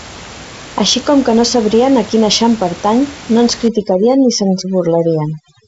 Així, com que no sabrien a quin eixam pertany, no ens criticarien ni se'ns burlarien.